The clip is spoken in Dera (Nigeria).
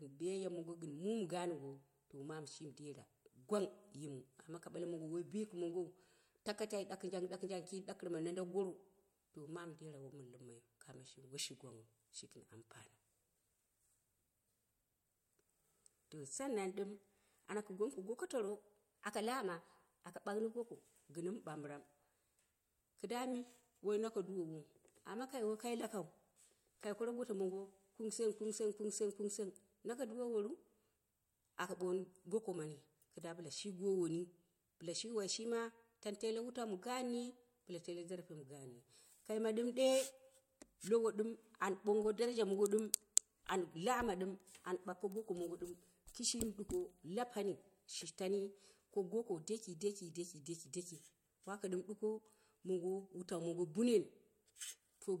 gɨn biyaya mongo gɨn mum gaanwo lo mamu shimi dera gwang yimu amma ka ɓale mongo wi bikɨ mongou, takatai ɗakijan-ɗakijan ki ɗakɨrma landa goro to mamu dera woi mɨn limmayu kamo shimi woi shi gwanghu gɨn ampaniu. To sannan ɗɨm ana ko gomku goko toro aka lama ɓauni goko gɨn ko mu ɓambir am. Dami woi nako duwowo amma ge kai wokai lakau kai karo goto mongo kumsa kumsai kumsa kusai nako duwowouru? Aka ɓonni goko mani kɨda bɨla shi gowoni bɨla shi wai shima bɨla teele wutau mɨ gaanni bɨla tee zarafi mɨ gaanni kaimɗɨm ɗee lowo ɗɨm an ɗɨm ɓongo daraja mongo ɗɨm an laama ɗɨm an ɓakko goko mongo ɗɨm kishimi duko lapani shi tanni to goko daki daki daki daki woka ɗuk wutau mongo bunen, to